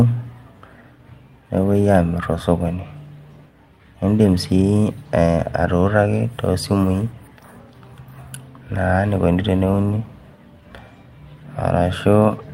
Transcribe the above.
nepuoi amir tosokoni indim sia atuutaki tosimui eniko teneuni arashu